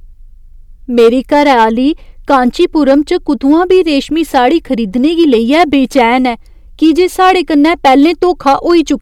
मेरी घरैआह्‌ली कांचीपुरम च कुतुआं बी रेशमी साड़ी खरीदने गी लेइयै बेचैन ऐ की जे साढ़े कन्नै पैह्लें धोखा होई